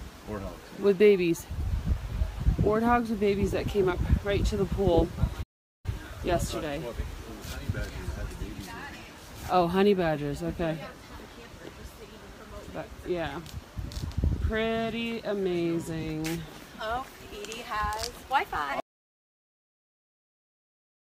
Warthogs. With babies. Warthogs with babies that came up right to the pool yesterday. Oh, honey badgers, okay. But yeah, pretty amazing. Oh. Edie has Wi-Fi.